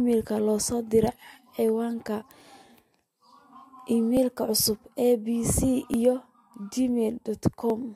iimaylka loo soo diro ciwaanka iimaylka cusub a. b. c. iyo gmail dot com